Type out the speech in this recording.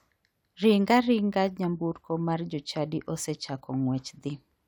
Ring aringa nyamburko mar jochadi osechako ng'wech dhi.